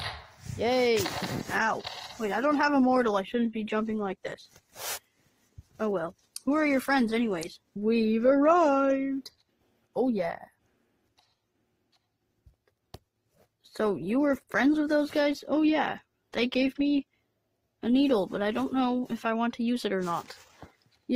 Yay. Ow. Wait, I don't have a mortal. I shouldn't be jumping like this. Oh well. Who are your friends anyways? We've arrived. Oh yeah. So you were friends with those guys? Oh yeah, they gave me a needle, but I don't know if I want to use it or not.